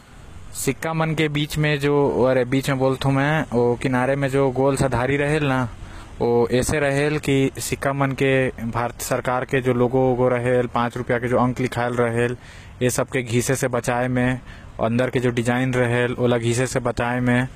सिक्का के किनारे म जो गोल से धरी रहल ओ एल्से रहल के भारत सरकार के जो लोगों रहते ओला बचा सके। घिसे से आऊ जो